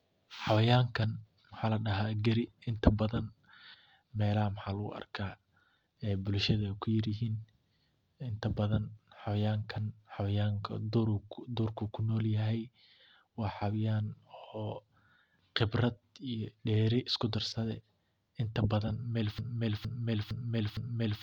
Xayawankan waxaa ladaha gari inta badan melaha maxaa lagu arka inta badan xayawankan dur ayu kunolyahay waa xayawan qibraad iyo deeri isku darsaade meel arkeyso,